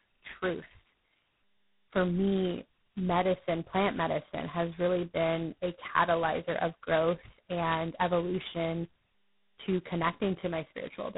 truth. For me, medicine, plant medicine, has really been a catalyzer of growth and evolution to connecting to my spiritual